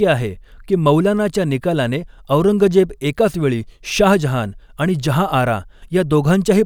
आहे की मौलानाच्या निकालाने औरंगजेब एकाच वेळी शाहजहान आणि जहाँआरा या दोघांच्याही